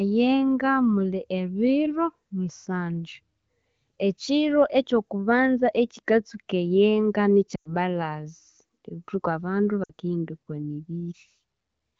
yenga muli ebiro musanju, ekiro eky'okubanza ekikatsuka eyenga, nikyabbalaza, obuthuku abandu bakaghenda oko mibiri,